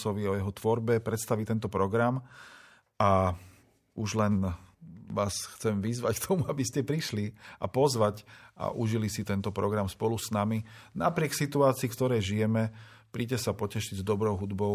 o jeho tvorbe, predstaviť tento program a už len vás chcem vyzvať k tomu, aby ste prišli a pozvať a užili si tento program spolu s nami. Napriek situácii, v ktorej žijeme, príďte sa potešiť s dobrou hudbou